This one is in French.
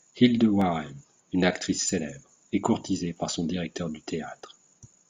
Hilde Warren, une actrice célèbre, est courtisée par son directeur du théâtre.